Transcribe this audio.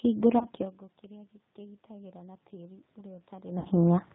Hingũra kĩongo kĩrĩa kĩgitagĩra na tĩĩri ũrĩa ũtarĩ hinya.